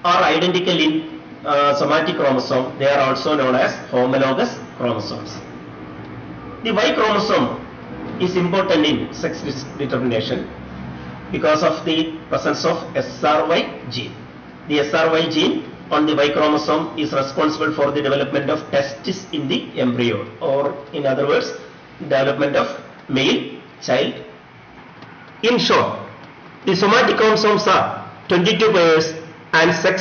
are identical in uh, somatic chromosome, they are also known as homologous chromosomes. The Y chromosome is important in sex determination because of the presence of SRY gene. The SRY gene on the Y chromosome is responsible for the development of testis in the embryo or in other words development of male child. In short, the somatic chromosomes are 22 pairs and sex